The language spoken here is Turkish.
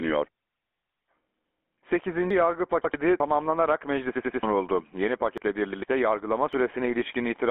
isteniyor. 8. yargı paketi tamamlanarak meclise sunuldu. Yeni paketle birlikte yargılama süresine ilişkin